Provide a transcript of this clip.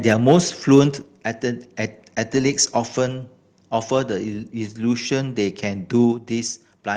their most fluent athletes often offer the illusion they can do this